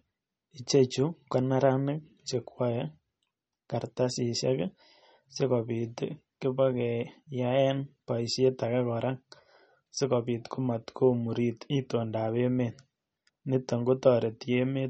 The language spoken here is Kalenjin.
ichechu ko neranik chekwoe kartasishek sikobit ibakeyaen boishet akee kora sikobiit komot komurit itondab emet, niton kotoreti emet